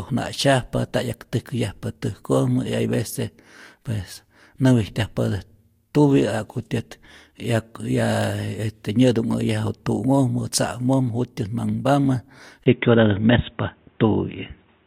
wyojna'tzyajpa, nta 'yaktäjkäyajpa täjkojmä y hay veces pues näwijtyajpatät tuwi ja'kutyät 'yak ya este nyätu'nhajyaju tu'nhojmä, tza'mojmä, jut'tyät manhpamä, jitkyotatät mespa tuwi',